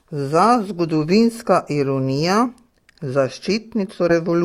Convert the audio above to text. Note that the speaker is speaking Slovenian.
Za, zgodovinska ironija, zaščitnico